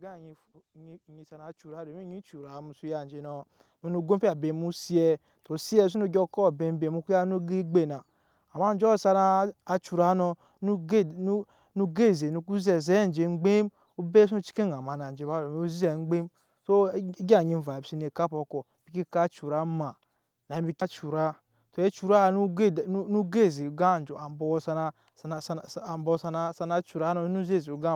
ogan onyi sana cura domin onyi cura mu so ya enje nɔ mu noo gompi abe em'osiɛ tɔ osiɛ xsono ko abem be mu ko ya no gan egbena amma anjɔ sana cura nɔ no go eze no ko zɛ ezɛ enje egbem obe xsono cika ŋama na enje ba domin o zɛ ogbeŋ so egya onyi emva mbi senee kapɔ kɔ mbi ke kap cura maa na mbi ka cura tɔ ecura no go eze gan ete ambɔ sana cura nɔ tɛpi